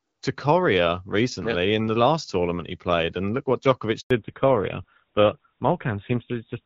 to Coria recently yeah. in the last tournament he played, and look what Djokovic did to Coria. But Molcan seems to have just